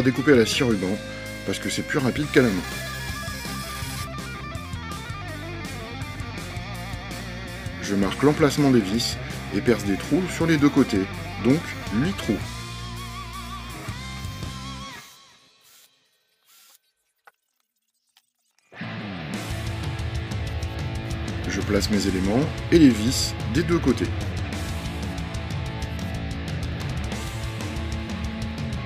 découpé à la scie ruban parce que c'est plus rapide qu'à la main. Je marque l'emplacement des vis et perce des trous sur les deux côtés, donc 8 trous. Je place mes éléments et les vis des deux côtés.